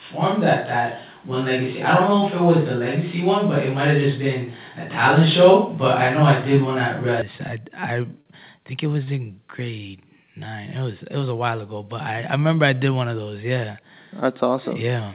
performed at that one legacy. I don't know if it was the legacy one, but it might have just been a talent show. But I know I did one at Res. I I think it was in grade nine. It was it was a while ago, but I, I remember I did one of those. Yeah, that's awesome. Yeah,